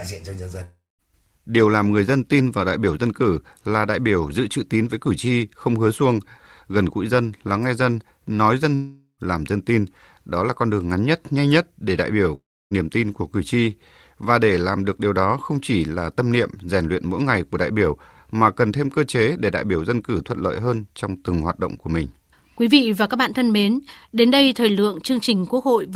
diện cho nhân dân điều làm người dân tin vào đại biểu dân cử là đại biểu giữ chữ tín với cử tri không hứa xuông gần gũi dân lắng nghe dân nói dân làm dân tin đó là con đường ngắn nhất nhanh nhất để đại biểu niềm tin của cử tri và để làm được điều đó không chỉ là tâm niệm rèn luyện mỗi ngày của đại biểu mà cần thêm cơ chế để đại biểu dân cử thuận lợi hơn trong từng hoạt động của mình Quý vị và các bạn thân mến, đến đây thời lượng chương trình Quốc hội